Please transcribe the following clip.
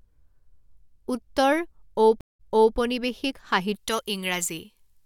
উত্তৰ ঔপনিৱেশিক সাহিত্য ইংৰাজী